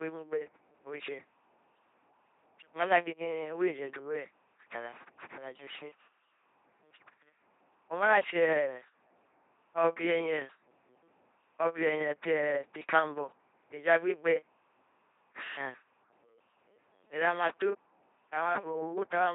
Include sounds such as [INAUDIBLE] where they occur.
kpe mu gbe o je [NOISE] oma da gin gin da justi o ma da tse ove eyen ki kara bo oja gbigbe ira ma to ogho ti a wa